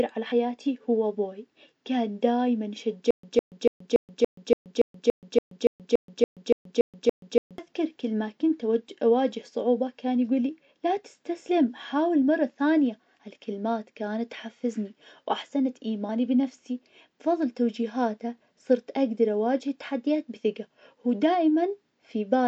على حياتي هو ابوي, كان دايماً يشجعني أذكر كل لما كنت أواجه صعوبة كان يقول لي لا تستسلم, حاول مرة ثانية, هالكلمات كانت تحفزني, وأحسنت إيماني بنفسي, بفضل توجيهاته صرت أقدر أواجه التحديات بثقة, ودائما في بالي